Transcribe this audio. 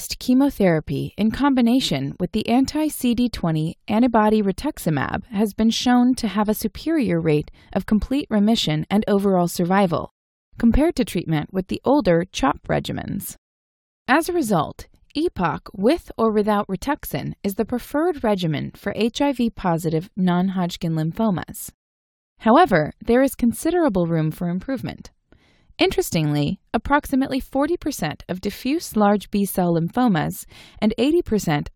chemotherapy in combination with the anti CD20 antibody rituximab has been shown to have a superior rate of complete remission and overall survival compared to treatment with the older CHOP regimens. As a result, EPOCH with or without Rituxan is the preferred regimen for HIV positive non Hodgkin lymphomas. However, there is considerable room for improvement. Interestingly, approximately 40% of diffuse large B cell lymphomas and 80%